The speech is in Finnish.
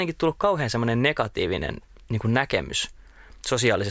jotenkin tullut kauhean semmoinen negatiivinen niin kuin näkemys sosiaalisesta